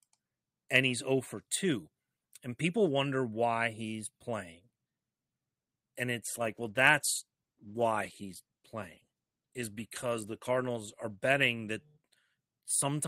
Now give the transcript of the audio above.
and he's 0 for 2. And people wonder why he's playing. And it's like, well, that's why he's playing, is because the Cardinals are betting that sometime